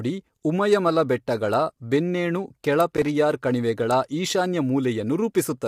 ಉಮಯಮಲ ಬೆಟ್ಟಗಳ ಬೆನ್ನೇಣು ಕೆಳ ಪೆರಿಯಾರ್ ಕಣಿವೆಗಳ ಈಶಾನ್ಯ ಮೂಲೆಯನ್ನು ರೂಪಿಸುತ್ತದೆ.